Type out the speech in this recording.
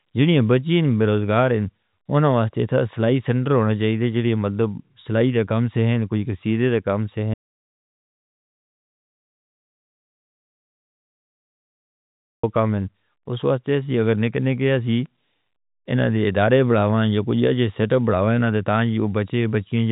بچیاں بروزگار ہیں، انہوں واسطے تھا سلائی سینٹر ہونا چاہیے تھے جیڑی مطلب سلائی دے کام سے ہیں، کوئی کسے دے کام سے ہیں، کام ہیں۔ اس واسطے اگر نکنے گیا سی انہاں دے ادارے بڑھاواں یا کچھ ہے جی سیٹ اپ بڑھاواں انہاں دے، تاں جی وہ بچے بچیاں